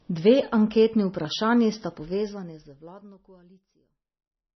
Dve anketni vprašanji sta povezani z vladno koalicijo.